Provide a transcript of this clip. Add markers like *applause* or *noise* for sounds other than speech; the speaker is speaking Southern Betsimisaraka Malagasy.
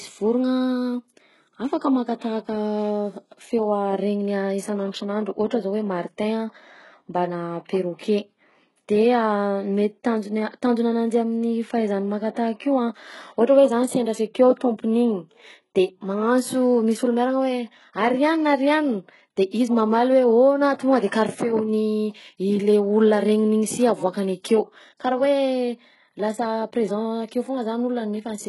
vorogna afaka maka tahaka v- feo *hesitation* regniny *hesitation* isan'andro isan'andro, ohatra zao hoe martain a mbanà perroquet, de *hesitation* mety tanjony a- tanjona ananjy amin'ny fahaizany maka tahaka io a ohatra hoe zany sendra sy akeo tompony igny, de magnanso misy olo miaragna hoe: "ary anina ary anina", de izy mamaly hoe: "Ôna" tonga de karaha feon'ny le olona regniny igny si avoakany akeo, karaha hoe lasa présent akeo foagna zany olona nefa sy